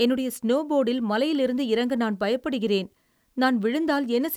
என்னுடைய ஸ்னோபோர்டில் மலையிலிருந்து இறங்க நான் பயப்படுகிறேன். நான் விழுந்தால் என்ன